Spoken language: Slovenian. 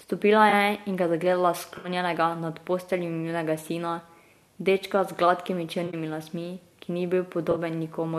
Vstopila je in ga zagledala sklonjenega nad posteljo njunega sina, dečka z gladkimi črnimi lasmi, ki ni bil podoben nikomur